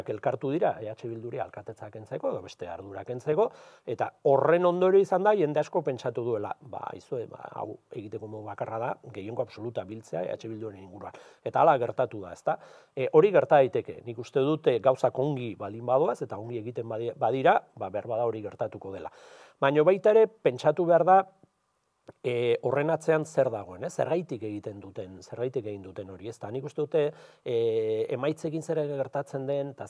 elkartu dira EH Bilduri alkatetza entzeko, edo beste ardurak entzeko, eta horren ondorio izan da, jende asko pentsatu duela, ba, izu, ba, hau egiteko modu bakarra da, gehiengo absoluta biltzea EH Bilduren ingurua, Eta ala gertatu da, ezta? E, hori gerta daiteke, nik uste dute gauza kongi balin badoaz, eta ongi egiten badira, ba, berbada hori gertatuko dela. Baina baita ere, pentsatu behar da, E, horren atzean zer dagoen, eh? zergaitik egiten duten, zergaitik egin duten hori, ez da, nik uste dute e, emaitzekin zer gertatzen den, eta